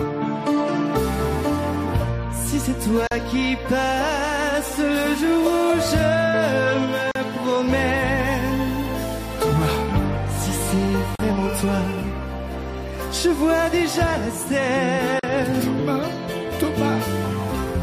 Si c'est toi qui passes le jour où je me promène. Si c'est vraiment toi, je vois déjà la scène